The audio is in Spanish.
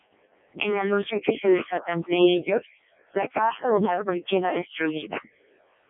En la lucha que se desata entre ellos, la casa del árbol queda destruida.